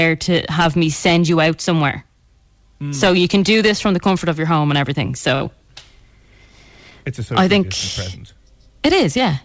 to have me send you out somewhere. Mm. So you can do this from the comfort of your home and everything. So it's a social I think present. It is, yeah.